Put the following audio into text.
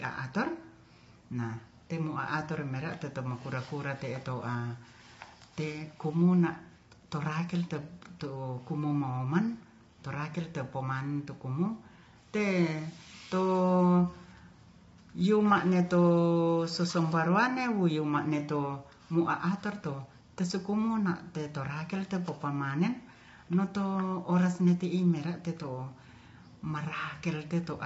telelaeng te